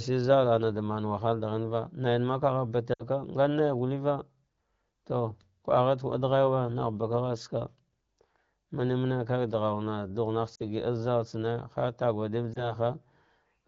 zal anada manwahal dagan ua naina makagh baterka, nga nai juteva to kwa ah ghar da kwa dagharuwa saka mane mane ka ch ghanatse gild zahzal tsare ah ta herdi falarha,